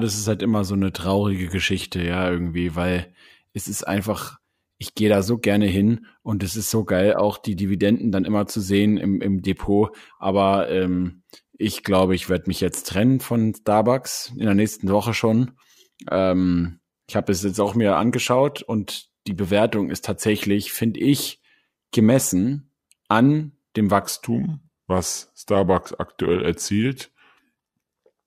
das ist halt immer so eine traurige Geschichte, ja, irgendwie, weil es ist einfach, ich gehe da so gerne hin und es ist so geil, auch die Dividenden dann immer zu sehen im, im Depot. Aber ähm, ich glaube, ich werde mich jetzt trennen von Starbucks in der nächsten Woche schon. Ähm, ich habe es jetzt auch mir angeschaut und die Bewertung ist tatsächlich, finde ich, gemessen an dem Wachstum, was Starbucks aktuell erzielt,